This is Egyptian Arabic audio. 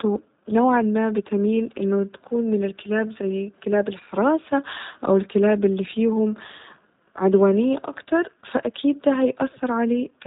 نوعا ما بتميل إنه تكون من الكلاب زي كلاب الحراسة او الكلاب اللي فيهم عدوانية أكتر فأكيد ده هيأثر عليه